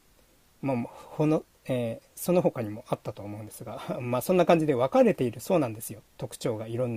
まあ、ほのえー、その他にもあったと思うんですが まあそんな感じで分かれているそうなんですよ特徴がいろん